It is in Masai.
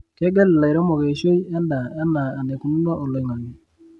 Kegel lairemok eishoi endaa ana enaikununo oloingange.